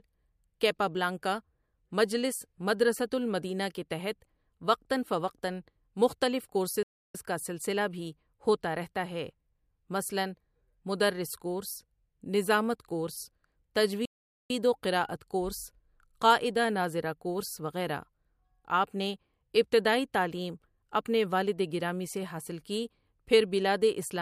Capablanca مجلس مدرسۃ المدینہ کے تحت وقتاً فوقتاً مختلف کورسز کا سلسلہ بھی ہوتا رہتا ہےمثلاً مدرس کورس، نظامت کورس، تجوید و قراءت کورس، قاعدہ ناظرہ کورس وغیرہ آپ نےابتدائی تعلیم اپنےوالدگرامی سےحاصل کی پھربلاداسلامیہ